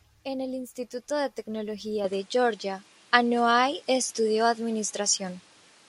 En el Instituto de Tecnología de Georgia, Anoa'i estudió administración.